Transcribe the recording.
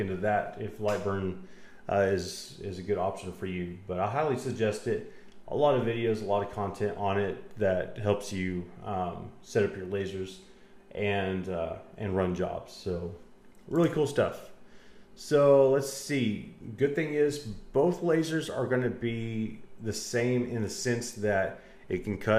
into that if Lightburn uh, is is a good option for you. But I highly suggest it. A lot of videos, a lot of content on it that helps you um, set up your lasers and uh, and run jobs. So really cool stuff. So let's see. Good thing is both lasers are going to be the same in the sense that it can